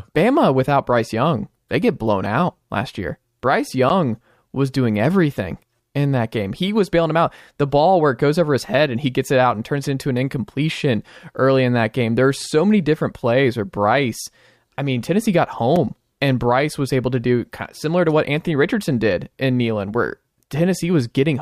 Bama without Bryce Young, they get blown out last year. Bryce Young was doing everything in that game. He was bailing him out. The ball where it goes over his head and he gets it out and turns it into an incompletion early in that game. There are so many different plays where Bryce, I mean, Tennessee got home and Bryce was able to do similar to what Anthony Richardson did in Neyland. where Tennessee was getting